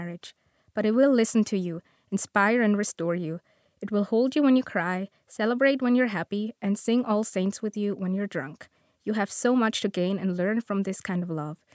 marriage, but it will listen to you, inspire and restore you. It will hold you when you cry, celebrate when you're happy, and sing All Saints with you when you're drunk. You have so much to gain and learn from this kind of love.